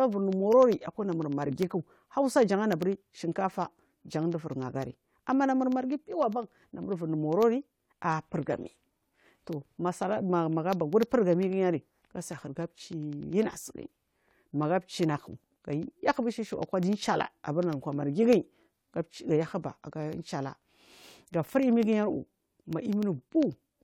ubu law malori aku namur margi k hausa jananabu shinkafa jan du bur haa diri namur margi fiyida ba namubur nu marori a a furgami tu masal managaja gurgurgamigi migiyirisjasai hir gachina maga cinak ke yahiba ishushu akwa du inchala abunagu kwamargi giyi gafur imiyiyi ar u ma imam buu